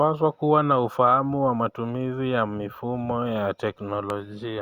wanapaswa kuwa na ufahamu wa matumizi ya mifumo ya teknolojia.